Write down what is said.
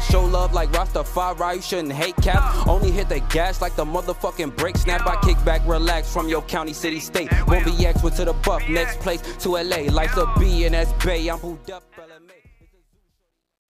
show love like Rastafari, you shouldn't hate cap. Only hit the gas like the motherfucking brake snap. I kick back, relax from your county, city, state. Won't be X, went to the buff, next place to LA. Life's a B and that's Bay. I'm booed up, LMA. It's a zoo Shorty let that